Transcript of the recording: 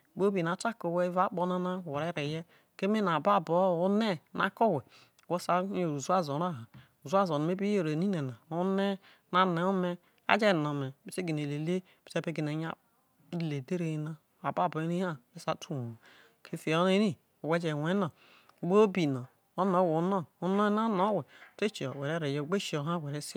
kpobi no a tra ke lowhe evao akponana were reye keme na ababo one no a ke owe we re sai yere uzuazo ra hauzuazo no me bi yere ni ne na one no ane ome a jane omeno mef gine lelie ofe be gine nyaieedhere yena ababoeri na me sa te uwo ho kofio eri whe je rue no kpobi no one owhe one one no a ne owhe ete kieho ha whe re sie